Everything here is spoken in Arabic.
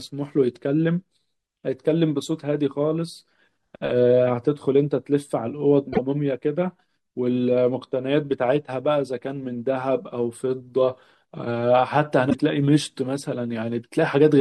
مسموح له يتكلم هيتكلم بصوت هادي خالص آه، هتدخل انت تلف على الاوض وموميا كده والمقتنيات بتاعتها بقى اذا كان من ذهب او فضة آه، حتى هناك بتلاقي مشط مثلا يعني بتلاقي حاجات